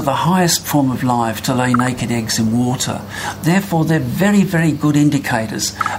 the highest form of life to lay naked eggs in water. Therefore, they're very, very good indicators